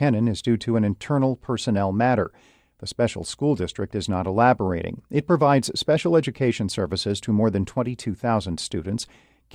Keenan is due to an internal personnel matter. The special school district is not elaborating. It provides special education services to more than 22,000 students.